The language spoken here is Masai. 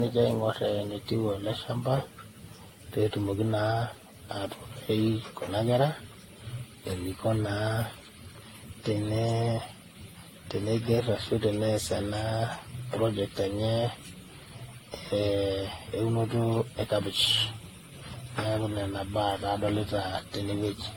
sininche aing'or enetiu ele shamba ,petumoki naa atuutai kuna kera, eniko naa tene, teneiger ashu tenees ena project eunoto e kapish. Neeku nena baa naa adolita tenewueji.